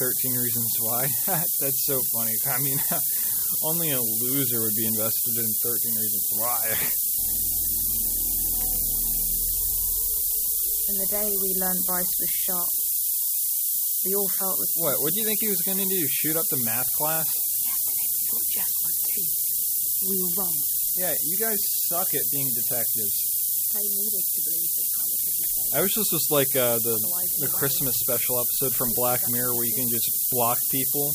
13 Reasons Why. That's so funny. I mean, only a loser would be invested in 13 Reasons Why. And the day we learned Bryce was shot, we all felt responsible. What? What do you think he was going to do? Shoot up the math class? Yesterday we thought Jess was too. We were wrong. Yeah, you guys suck at being detectives needed to believe that Tyler could be saved. I wish this was like uh, the the Christmas special episode from Black Mirror where you can just block people.